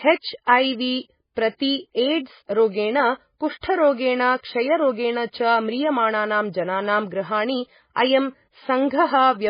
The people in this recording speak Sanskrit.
हेच्.ऐ.वी.प्रतिएड्स् रोगेण, कुष्ठरोगेण, क्षयरोगेण च म्रियमाणानां जनानां गृहाणि, अयं सङ्घः